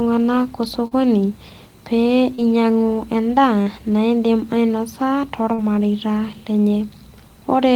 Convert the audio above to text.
iltung'anak osokoni pee inyiang'u endaa naidim ainosa tormareita lenye ore